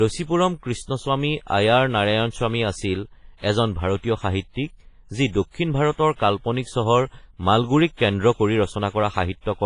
ৰচিপুৰম কৃষ্ণস্বামী আয়াৰ নাৰায়ণস্বামী আছিল এজন ভাৰতীয় সাহিত্যিক যি দক্ষিণ ভাৰতৰ কাল্পনিক চহৰ মালগুদীক কেন্দ্ৰ কৰি ৰচনা কৰা সাহিত্য